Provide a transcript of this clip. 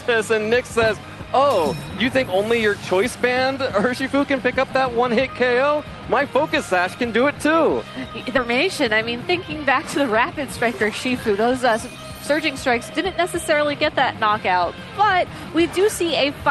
and Nick says, oh, you think only your choice band, Urshifu, can pick up that one-hit KO? My Focus Sash can do it too. information. I mean, thinking back to the Rapid Strike Urshifu, those uh, Surging Strikes didn't necessarily get that knockout, but we do see a